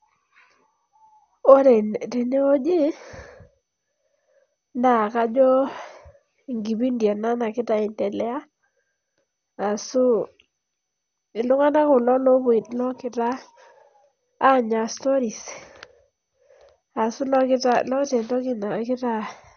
Ore tenewueji, naa kajo enkipindi ena nakita aendelea, asu iltung'anak kulo lokita anya stories, asu loota entoki nakita